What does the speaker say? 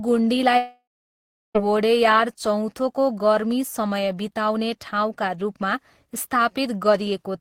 वोडेयार चौथोको गर्मी समय बिताउने ठाउँका रूपमा स्थापित गरिएको